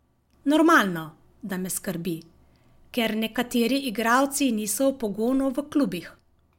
Normalno, da me skrbi, ker nekateri igralci niso v pogonu v klubih.